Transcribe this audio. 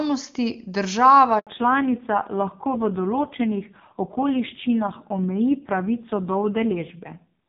javnosti, država članica lahko v določenih okoliščinah omeji pravico do udeležbe.